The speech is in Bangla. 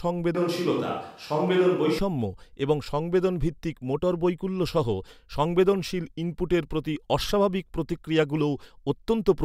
সংবেদনশীলতা, সংবেদন বৈষম্য, এবং সংবেদন ভিত্তিক মোটর বৈকল্য সহ সংবেদনশীল ইনপুটের প্রতি অস্বাভাবিক প্রতিক্রিয়াগুলিও অত্যন্ত